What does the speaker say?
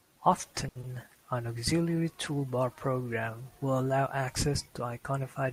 Often, an auxiliary toolbar program will allow access to iconified